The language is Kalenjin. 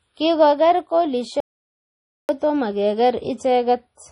Kikoger kolisiek tomokeger icheket